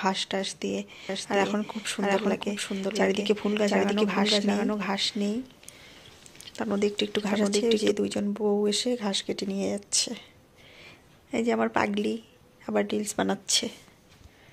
ঘাস টাস দিয়ে আর এখন খুব সুন্দর লাগে চারিদিকে ফুল গাছ লাগানো ঘাস নেই তার মধ্যে একটু একটু ঘাস আছে ওই যে দুইজন বউ এসে ঘাস কেটে নিয়ে যাচ্ছে এই যে আমার পাগলি আবার রিলস বানাচ্ছে